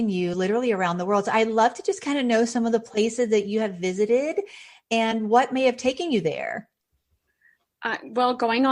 you literally around the world. So I'd love to just kind of know some of the places that you have visited and what may have taken you there. Uh, well, going